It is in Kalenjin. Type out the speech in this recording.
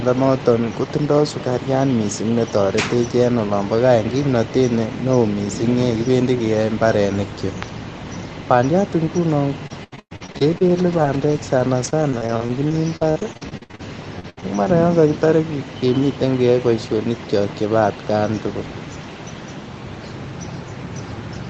ndo noton ko sukariat missing be toretech en olombo en kimnotet ne oo missing ye kibendi keyoe mbarenikyok. Bandiat ngunon kebelen bandek Sana Sana yon kimii mbar ii ak mara yon kokitore kemii boishonikyok chebo atkan tugul